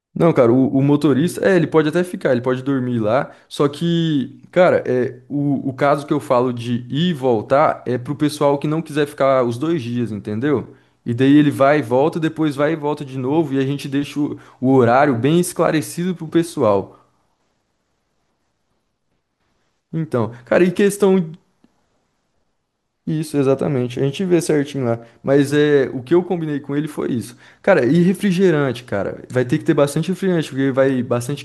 Não, cara, o, o motorista, é, ele pode até ficar, ele pode dormir lá, só que, cara, é, o, o caso que eu falo de ir e voltar é pro pessoal que não quiser ficar os dois dias, entendeu? E daí ele vai e volta, depois vai e volta de novo, e a gente deixa o, o horário bem esclarecido pro pessoal. Então, cara, e questão Isso, exatamente. A gente vê certinho lá. Mas é, o que eu combinei com ele foi isso. Cara, e refrigerante, cara? Vai ter que ter bastante refrigerante, porque vai bastante